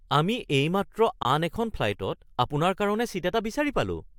আমি এইমাত্ৰ আন এখন ফ্লাইটত আপোনাৰ কাৰণে ছীট এটা বিচাৰি পালোঁ